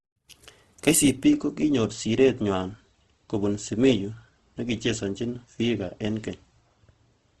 KCB kokinyor siret nywa kobun Simiyu nekichesanchin Vihiga eng keny.